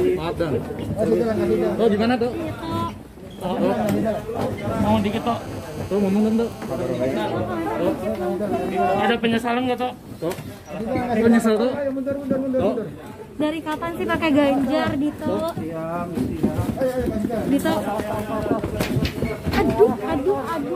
Oh, gimana tuh? Oh, mau dikit tuh. Tuh ngomong dong tuh. Ada penyesalan nggak tuh? Tuh. Penyesal tuh. Tuh. Dari kapan sih pakai ganjar Dito? Dito,